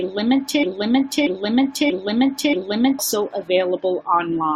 limited also available online.